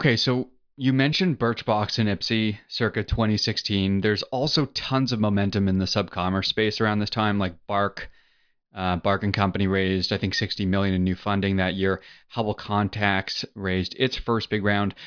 Okay, so you mentioned Birchbox and Ipsy circa 2016. There's also tons of momentum in the subcommerce space around this time, like Bark. Uh, Bark and Company raised, I think, 60 million in new funding that year. Hubble Contacts raised its first big round.